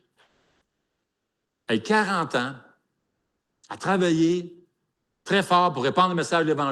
À 40 ans, à travailler très fort pour répandre le message de